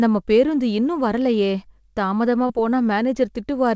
நம்ம பேருந்து இன்னும் வரலயே... தாமதமா போனா மேனேஜர் திட்டுவாரே....